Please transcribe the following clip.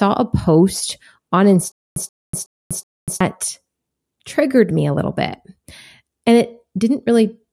a post on Instagram that triggered me a little bit. And it didn't really